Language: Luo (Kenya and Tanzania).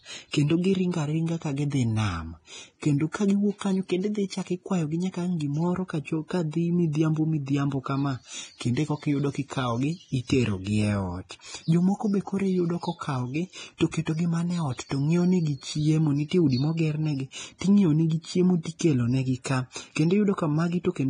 Kendo giringo aringa ka gidhi nam. Kendo ka giwuok kanyo kendo idhi ichako ikwayo gi nyaka ang' gimoro ka dhi midhiambo midhiambo ka ma kendo ekoki kaw gi iterogi e ot. Jomoko be koro iyudo ko kaw gi toketo gi mana e ot to ng'iew ne gichiemo. Nitie udi moger ne gi ting'iew negi chiemo tikelo negi ka. Kendo iyudo ka magi tokendo